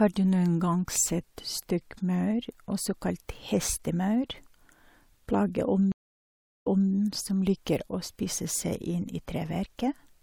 Har du noen gang sett stokkmaur, også kalt hestemaur, plageånden som liker å spise seg inn i treverket?